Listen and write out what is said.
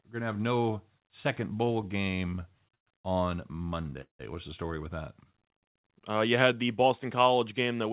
we're gonna have no second bowl game on Monday. What's the story with that? Uh, you had the Boston College game that